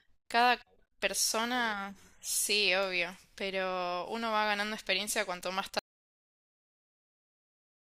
Cada persona, sí, obvio, pero uno va ganando experiencia cuanto más como